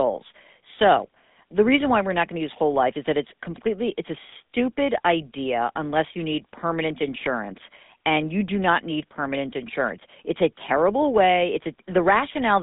goals. So, the reason why we're not going to use whole life is that it's completely it's a stupid idea unless you need permanent insurance and you do not need permanent insurance. It's a terrible way. It's a, the rationale